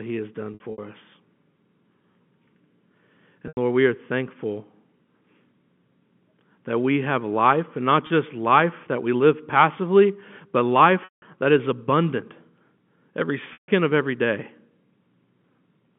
he has done for us. And Lord, we are thankful that we have life, and not just life that we live passively, but life that is abundant every second of every day.